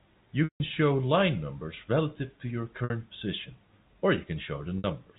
You show line numbers relative to your current position, or you can show the numbers.